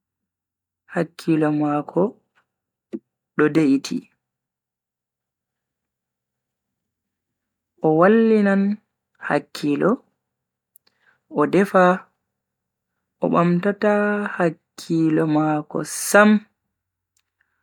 hakkilo mako do de'iti. O wallinan hakkilo o defa o bamtata hakkilo mako sam